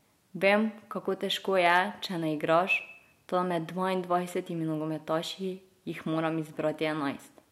Vem, kako težko je, če ne igraš, toda med dvaindvajsetimi nogometaši jih moram izbrati enajst.